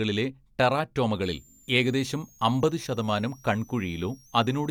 ടെറാറ്റോമകളിൽ ഏകദേശം അമ്പത് ശതമാനം കൺകുഴിയിലോ അതിനോട്